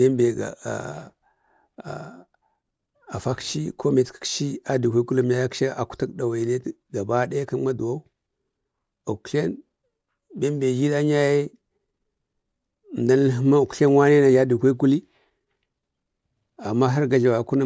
benbe afakchi ko metkək chi adukwe kuləm yaye akchi akwtak ɗawainiyat kəkchi gaba ɗaya kak maduwau. Uktlen benbe ji iɗan yaye əmdan əlhə ma uktlen wanena yadikwe kule. Amma har ga jlawi a kunək